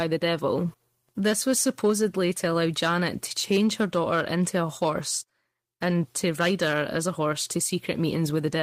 the devil. This was supposedly to allow Janet to change her daughter into a horse and to ride her as a horse to secret meetings with the